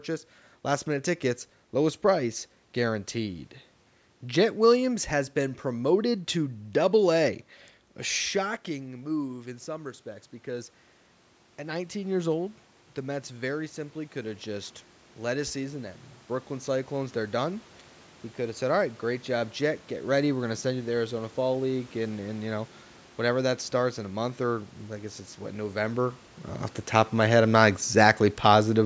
purchase. Last minute tickets, lowest price guaranteed. Jett Williams has been promoted to Double A. A shocking move in some respects because at 19 years old, the Mets very simply could have just let his season end. Brooklyn Cyclones, they're done. He could have said, "All right, great job, Jett. Get ready. We're going to send you to the Arizona Fall League, and and you know." whenever that starts in a month or I guess it's what November uh, off the top of my head. I'm not exactly positive,